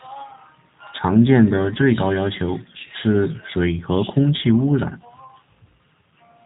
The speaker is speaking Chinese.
常见的最高要求是水和空气污染。